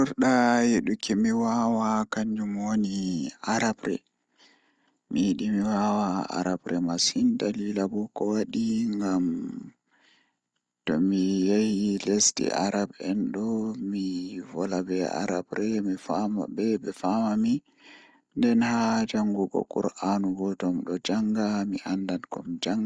burdaa yiduki mi waawa kanjum woni arabre, mi yidi mi waawa arabre masin ngam bo kowadi tomi yahi lesde arab en do mi wolwa be arabre mi faama be be faama mi nden haa jangugo qur'anu bo tomi don janga mi anda ko mi